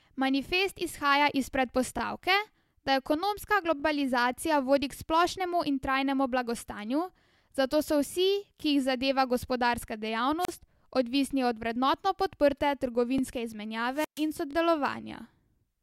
Manifest izhaja iz predpostavke, da ekonomska globalizacija vodi k splošnemu in trajnemu blagostanju, zato so vsi, ki jih zadeva gospodarska dejavnost, odvisni od vrednotno podprte trgovinske izmenjave in sodelovanja.